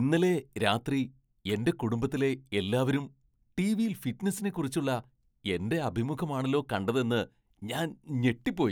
ഇന്നലെ രാത്രി എന്റെ കുടുംബത്തിലെ എല്ലാവരും ടിവിയിൽ ഫിറ്റ്നസിനെക്കുറിച്ചുള്ള എന്റെ അഭിമുഖമാണല്ലോ കണ്ടതെന്ന് ഞാൻ ഞെട്ടിപ്പോയി!